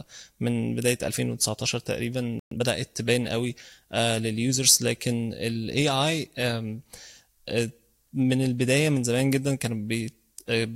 من بدايه 2019 تقريبا بدات تبان قوي آه، لليوزرز لكن الاي اي آه، من البدايه من زمان جدا كان